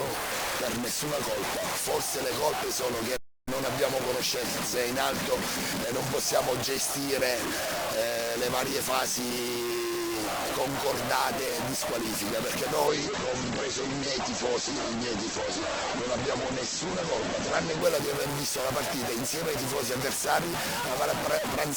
per nessuna colpa. Forse le colpe sono che non abbiamo conoscenze in alto e non possiamo gestire eh, le varie fasi concordate di squalifica perché noi, compreso i miei, tifosi, i miei tifosi, non abbiamo nessuna colpa tranne quella di aver visto la partita insieme ai tifosi avversari, aver